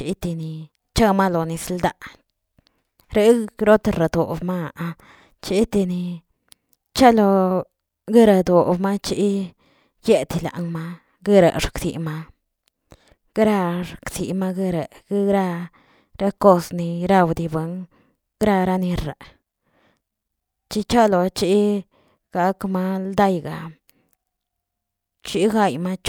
cheteni chama lonez ldaa reg cheteratogmaa, cheteni chalo guerado mache yetilamma gueraxagdinma, grax garakzi ma, guera ra rakosni rawdiban grarani rra, chichalo che galmaldayga chegayma